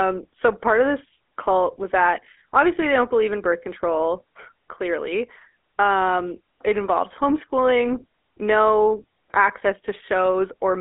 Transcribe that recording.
Um, so part of this cult was that obviously they don't believe in birth control, clearly. Um, it involves homeschooling, no access to shows or